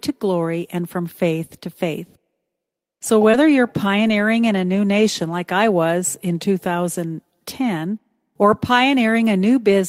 to glory and from faith to faith. So whether you're pioneering in a new nation like I was in 2010, or pioneering a new